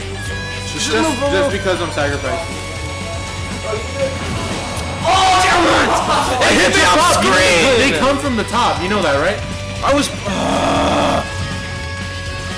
Just, just, just because I'm sacrificing. Oh, damn it! Oh, it hit me top screen! They come from the top, you know that, right? I was... Uh,